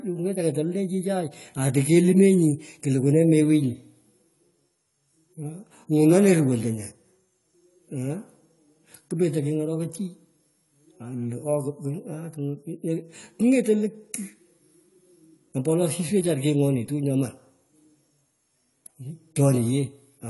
ato katolenee chichai atu kelumenyi kulukuru nee memenyi aam. Nywenenee ruwento nyaa uum kupetoi keng'orokoi chi ando king'etei lo kure ambo wolo asis wechara kinywonitu nyaman